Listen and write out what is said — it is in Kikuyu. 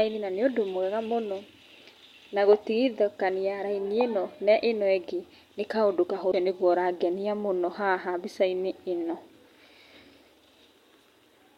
raini na nĩ ũndũ mwega mũno na gũtigithũkania raini ĩno na ĩno ĩngĩ nĩ kaũndũ kahũthũ ũcio nĩguo ũrangenia mũno haha mbicainĩ